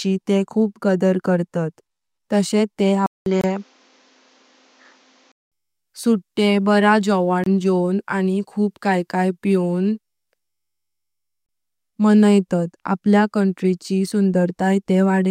ते खूप कदर करतात, तसेत ते आपल्या सुट्टे बारा जोवण जोवण आनी खूप काय काय पिवण मनैतात, आपल्या कंट्रीची सुंदरताय ते